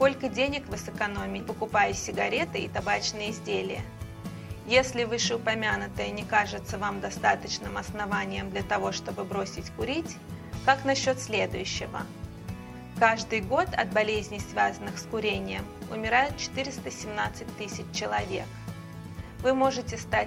сколько денег вы сэкономите, покупая сигареты и табачные изделия. Если вышеупомянутое не кажется вам достаточным основанием для того, чтобы бросить курить, как насчет следующего? Каждый год от болезней, связанных с курением, умирают 417 тысяч человек. Вы можете стать